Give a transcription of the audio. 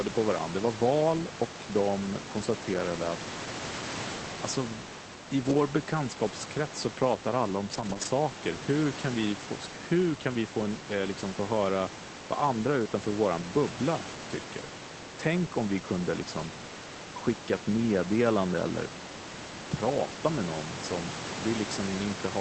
på varandra. Det var val och de konstaterade att alltså, i vår bekantskapskrets så pratar alla om samma saker. Hur kan vi få, hur kan vi få, en, eh, liksom få höra vad andra utanför vår bubbla tycker? Tänk om vi kunde liksom skicka ett meddelande eller prata med någon som vi liksom inte